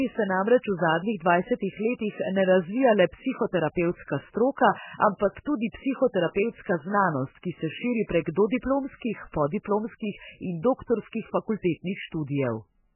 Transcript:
se namreč v zadnjih dvajsetih letih ne razvija le psihoterapevtska stroka, ampak tudi psihoterapevtska znanost, ki se širi prek dodiplomskih, podiplomskih in doktorskih fakultetnih študijev.